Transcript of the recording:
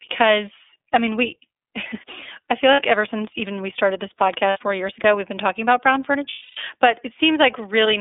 because, I mean, we, I feel like ever since even we started this podcast four years ago, we've been talking about brown furniture, but it seems like really